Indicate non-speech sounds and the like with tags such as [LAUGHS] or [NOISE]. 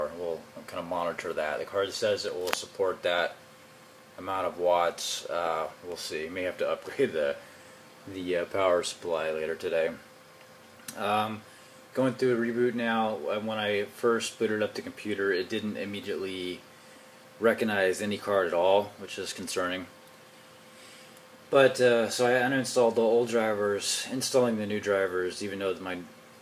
We'll kind of monitor that. The card says it will support that amount of watts. Uh, we'll see. May have to upgrade [LAUGHS] the the uh, power supply later today. Um, going through a reboot now. Uh, when I first booted up the computer, it didn't immediately recognize any card at all, which is concerning. But uh, so I uninstalled the old drivers, installing the new drivers, even though my